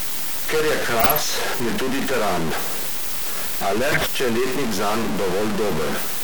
Ker je Kras, je tudi teran, a le, če je letnik zanj dovolj dober.